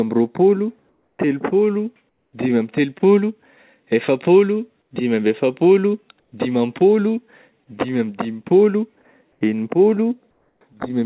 amby rôpôlo, telopôlo, dimy amby telopôlo, efapôlo, dimy amby efapôlo, dimapôlo, dimy amby dimpôlo, eninpôlo, dimy